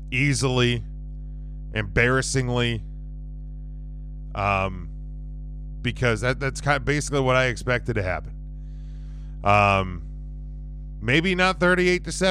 easily, embarrassingly. Um, because that that's kind of basically what I expected to happen. Um, maybe not thirty-eight to seven